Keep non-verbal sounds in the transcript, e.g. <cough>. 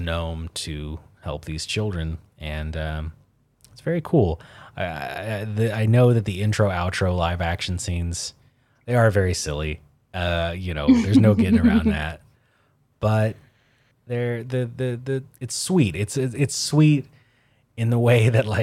Nome to help these children, and um, it's very cool. I, I, the, I, know that the intro outro live action scenes they are very silly. Uh, you know, there's no getting around <laughs> that, but they're the the the it's sweet. It's it's sweet in the way that